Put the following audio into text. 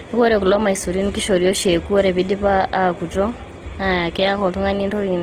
neaku kulo maisurin kishori oshi ewoku nwore pidiip awokutu naa keya ake oltungani entoki